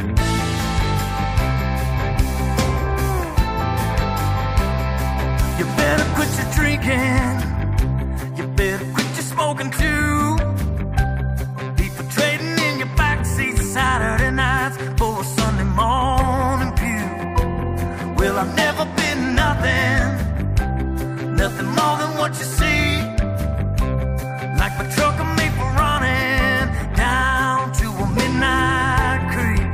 quit your drinking. You better quit your smoking too. People trading in your backseat Saturday nights for a Sunday morning pew. Well, I've never been nothing, nothing more than what you say.